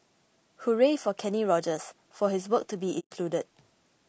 Hooray for Kenny Rogers for his work to be included